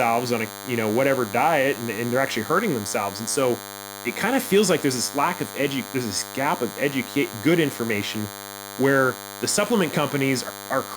themselves on a you know whatever diet and, and they're actually hurting themselves and so it kind of feels like there's this lack of edu- there's this gap of educate good information where the supplement companies are, are